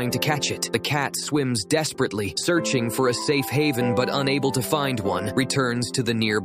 to catch it. The cat swims desperately, searching for a safe haven but unable to find one, returns to the nearby